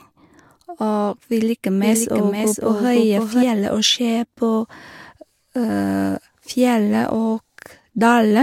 Og vi liker mest å gå på høye fjellet og se på fjellet og daler.